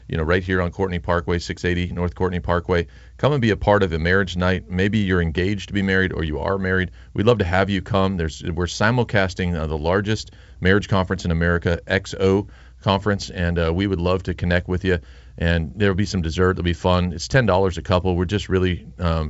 you know, right here on Courtney Parkway, 680 North Courtney Parkway. Come and be a part of a marriage night. Maybe you're engaged to be married or you are married. We'd love to have you come. There's We're simulcasting uh, the largest marriage conference in America, XO conference, and uh, we would love to connect with you and there'll be some dessert. It'll be fun. It's ten dollars a couple. We're just really um,